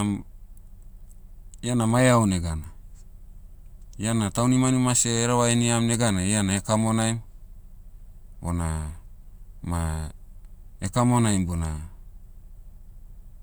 m- iana mai aonega'na. Iana taunimanima se hereva heniam neganai iana kamonaim, bona, ma, kamonaim bona,